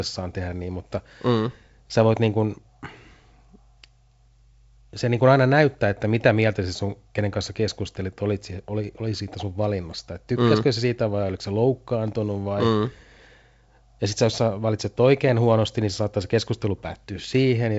halutessaan tehdä niin, mutta mm. sä voit niin kuin se niin kuin aina näyttää, että mitä mieltä se sun, kenen kanssa keskustelit, oli, oli, oli siitä sun valinnasta. Et tykkäskö mm. se siitä vai oliko se loukkaantunut vai... Mm. Ja sitten jos sä valitset oikein huonosti, niin se saattaa se keskustelu päättyä siihen ja